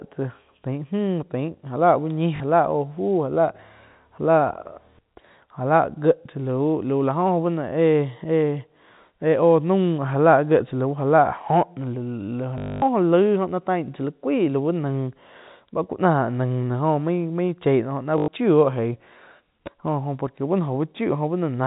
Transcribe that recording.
tsá tain mú tain já lah úh ñih já la óh fu já láh- ja láh gie tsáh lau-lau kó bu no éh, éh oh naum já láh áh gieh tsá já láh óho. La lai náh tain tsah ni cuaih lau naig báh ku náh naih goh main-main cheih no jo náh úh chiu oh jo-jo por que báh noh jo uh chiu náh